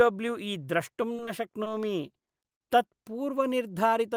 W E द्रष्टुं न शक्नोमि। तत् पूर्वनिर्धारितमिव